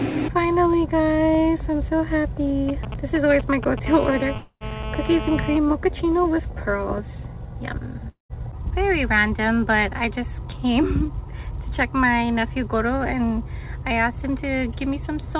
Finally guys, I'm so happy. This is always my go-to order. Cookies and cream mochaccino with pearls. Yum. Very random, but I just came to check my nephew Goro and I asked him to give me some